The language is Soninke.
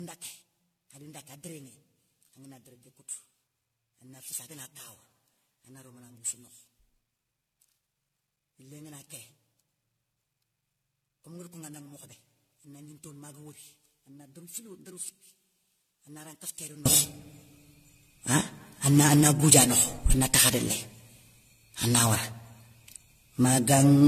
alindaké, alindaké a déré nŋey, angana déré ké koutou, ana féssi, agana kawa anaro mana mboussou nokho, yilé ngana kéré komi ngri konŋa nda mokhobé, ana ndji towondi maga wori, ana dérou fili woutou dérou siki, anara nkawsséri nokho, ah ana goudia nokho ana takhadé léy anawara ma gan